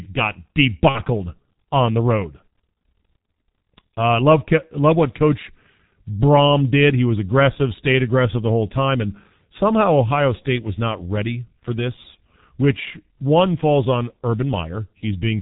got debacled on the road uh, love love what Coach Brohm did. He was aggressive, stayed aggressive the whole time, and somehow Ohio State was not ready for this. Which one falls on Urban Meyer. He's being